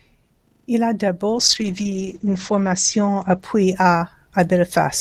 Il a d'abord suivi une formation à puis à à Belfast.